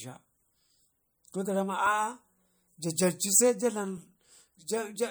ɗla ko daramma aa ja janci seja dlam ja ja